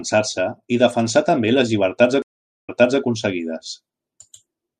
defensar-se i defensar també les llibertats aconseguides.